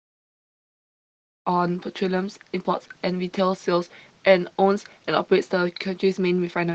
it has a virtual monopoly on petroleum imports and retail sales and owns and operates the country's main refineries